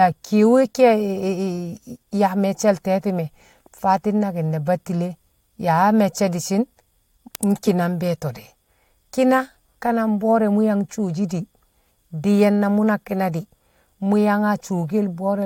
kiyewe yaa me̱cce̱l te̱ti̱me̱ fati̱n naki̱n na battile yaa me̱cce̱ di̱shi̱n, nkina be̱e̱to̱ de̱, ki̱na ka na mbo̱o̱re̱ mṵ yang shoshi di̱, di̱ye̱n na mṵ na ki̱na di̱, mṵ yang a shokel bo̱o̱re̱l